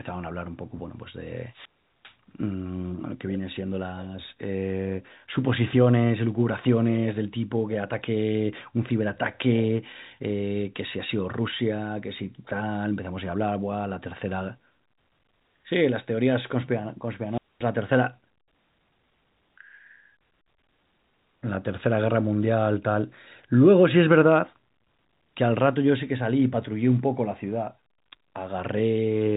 empezaron a hablar un poco, bueno, pues de mm, lo que vienen siendo las eh, suposiciones, elucubraciones del tipo que ataque, un ciberataque, eh, que si ha sido Rusia, que si tal, empezamos ya a hablar, buah, la tercera. Sí, las teorías conspira- conspiranoicas, tercera, la tercera guerra mundial, tal. Luego, sí es verdad que al rato yo sí que salí y patrullé un poco la ciudad. Agarré